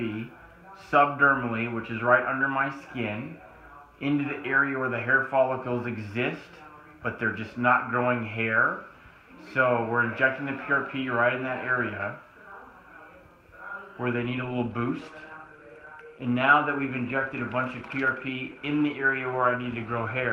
subdermally, which is right under my skin, into the area where the hair follicles exist, but they're just not growing hair. So we're injecting the PRP right in that area where they need a little boost. And now that we've injected a bunch of PRP in the area where I need to grow hair,